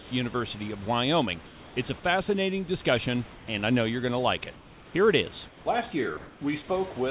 University of Wyoming. It's a fascinating discussion, and I know you're going to like it. Here it is. Last year, we spoke with